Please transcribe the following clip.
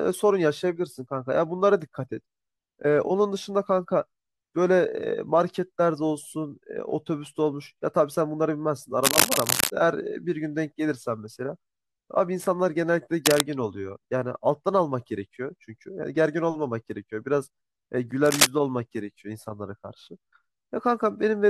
e, sorun yaşayabilirsin kanka. Ya bunlara dikkat et. E, onun dışında kanka böyle e, marketlerde olsun, e, otobüste olmuş. Ya tabii sen bunları bilmezsin. Araban var ama eğer e, bir gün denk gelirsen mesela. Abi insanlar genellikle gergin oluyor. Yani alttan almak gerekiyor çünkü. Yani gergin olmamak gerekiyor. Biraz e, güler yüzlü olmak gerekiyor insanlara karşı. Ya kanka benim